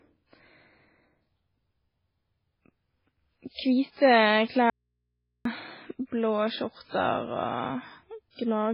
Kvite klær og blåe skjorter og